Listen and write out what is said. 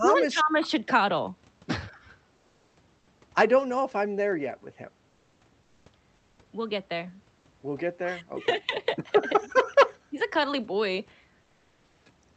Thomas, Thomas should cuddle. I don't know if I'm there yet with him. We'll get there. We'll get there. Okay. He's a cuddly boy.